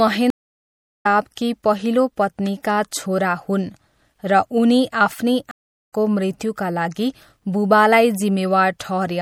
महेन्द्र प्रतापकी पहिलो पत्नीका छोरा हुन् र उनी आफ्नी आमाको मृत्युका लागि बुबालाई जिम्मेवार ठहऱ्याउँदै